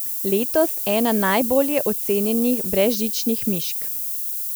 Letos ena najbolje ocenjenih brezžičnih mišk.